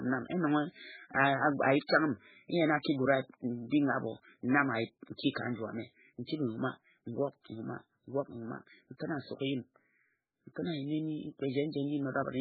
n nam. yen nong a yip chang əm n yen ayip mbing mmnan. nam. n nam a yip n ki ka nju ame n chəbhe n yuma. n wok n yuma n wok n yuma. n kəna n suk eyim. n kəna n yima kpe jen-jen nji n nora